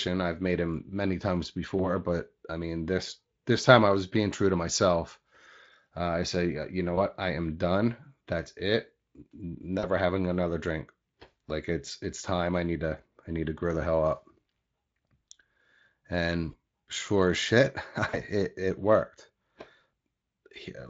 I've made him many times before, but I mean this this time I was being true to myself. Uh, I say, you know what? I am done. That's it. Never having another drink. Like it's it's time. I need to I need to grow the hell up. And sure as shit, I, it it worked. Yeah,